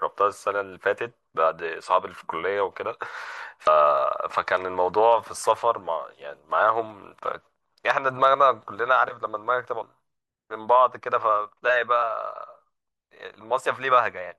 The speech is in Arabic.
جربتها السنه اللي فاتت بعد اصحابي اللي في الكليه وكده ف... فكان الموضوع في السفر مع يعني معاهم ف... احنا دماغنا كلنا عارف لما دماغك تبقى من بعض كده فتلاقي بقى المصيف ليه بهجه يعني